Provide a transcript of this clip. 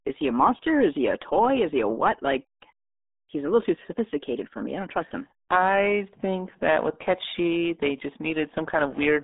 is he a monster? Is he a toy? Is he a what? Like he's a little too sophisticated for me. I don't trust him. I think that with Cait Sith, they just needed some kind of weird